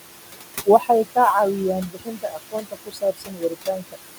Waxay ka caawiyaan bixinta aqoonta ku saabsan waaritaanka.